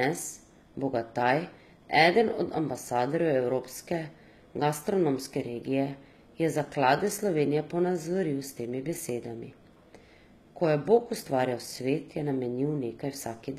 Bogataj, eden od ambasadorjev evropske gastronomske regije, je zaklade Slovenije ponazoril s temi besedami: "Ko je Bog ustvarjal svet, je namenil nekaj vsaki